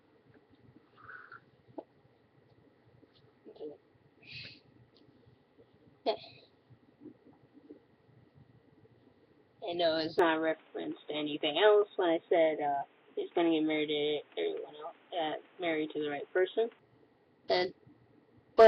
I know it's not referenced to anything else when I said uh, he's going to get married to everyone else, uh, married to the right person. but